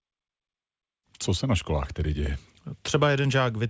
od něj neutečete co se na školách tedy děje? Třeba jeden žák